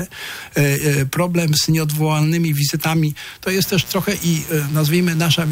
E, e, problem z nieodwołalnymi wizytami to jest też trochę i e, nazwijmy nasza